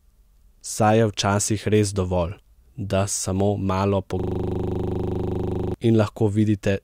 Saj je včasih res dovolj, da samo malo in lahko vidite